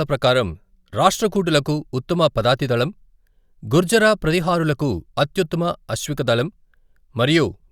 ప్రకారం, రాష్ట్రకూటులకు ఉత్తమ పదాతిదళం, గుర్జరా ప్రతిహారులకు అత్యుత్తమ అశ్వికదళం మరియు